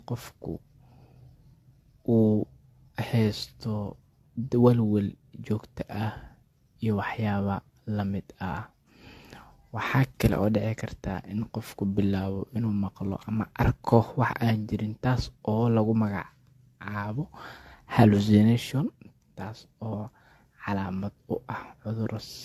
qofku bilaabo inuu maqlo ama arko wax aan jirin taasoo lagu magacaabo hallucination, taasoo calaamad u ah cudurro.